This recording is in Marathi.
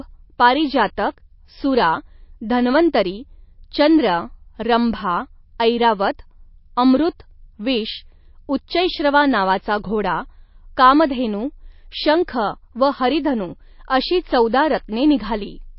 पारिजातक, सुरा, धन्वंतरी, चंद्र, रंभा, ऐरावत, अमृत, विष, उच्चैःश्रवा नावाचा घोडा, कामधेनू, शंख व हरिधनू अशी चौदा रत्ने निघाली.